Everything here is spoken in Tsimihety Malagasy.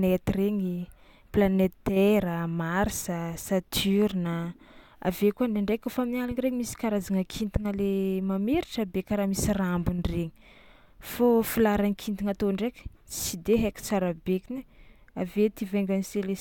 planeta regny: planeta Terre a, Mars a, Saturne a; avy eo koa ndraindraiky kaofa amin'ny alina regny misy karazagna kintagna le mamiratra be karaha misy rambony regny fô filaharan'ny kintagna tô ndraiky tsy de haiko tsara bekiny, avy eo ty vaingan'ny